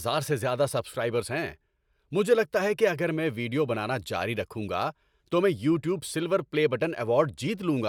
ہزار سے زیادہ سبسکرائبرز ہیں۔ مجھے لگتا ہے کہ اگر میں ویڈیو بنانا جاری رکھوں گا تو میں "YouTube silver play button" award جیت لوں